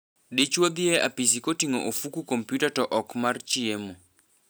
Dichuo dhie apisi koting'o ofuku kompyuta to ok mar chiemo.